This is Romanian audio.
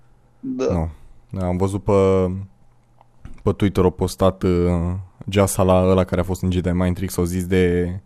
Da. No. da am văzut pe, pe Twitter o postat uh, la ăla care a fost în Jedi Mind Tricks, au zis de